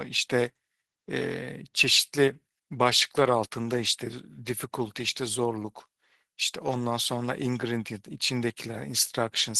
İşte eee, çeşitli başlıklar altında işte difficulty işte zorluk işte ondan sonra ingredient içindekiler instructions